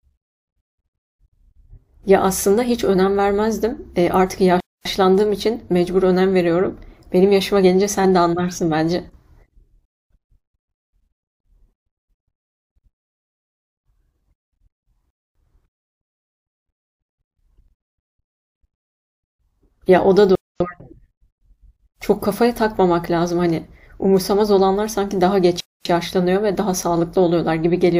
Ya aslında hiç önem vermezdim. E, artık yaşlandığım için mecbur önem veriyorum. Benim yaşıma gelince sen de anlarsın bence. Ya o da doğru. Çok kafaya takmamak lazım hani. Umursamaz olanlar sanki daha geç yaşlanıyor ve daha sağlıklı oluyorlar gibi geliyor